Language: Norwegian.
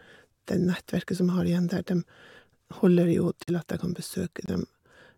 det nettverket som jeg har igjen der, dem holder jo til at jeg kan besøke dem